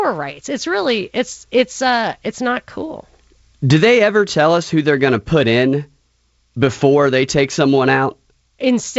rights it's really it's it's uh it's not cool do they ever tell us who they're going to put in before they take someone out instead